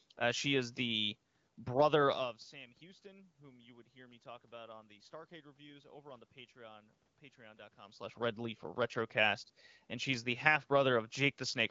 Uh, she is the brother of Sam Houston, whom you would hear me talk about on the Starcade reviews over on the Patreon, patreon.com slash redleaf or retrocast. And she's the half brother of Jake the Snake